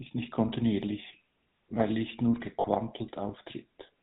ist nicht kontinuierlich, weil Licht nur gequantelt auftritt.